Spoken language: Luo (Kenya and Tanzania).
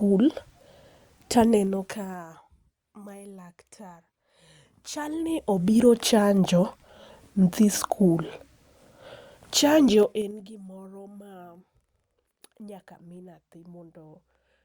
skul to aneno ka mae laktar, chalni obiro chanjo nyithi skul, chanjo en gimoro ma nyaka omi nyathi mondo